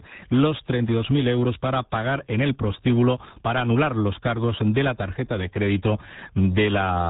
los 32.000 euros para pagar en el prostíbulo para anular los cargos de la tarjeta de crédito de la